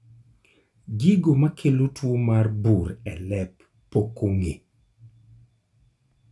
Gigo makelo tuo mar bur e lep pok ong'e